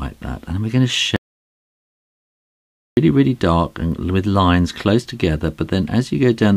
like that. And we're going to shade really, really dark and with lines close together. But then as you go down,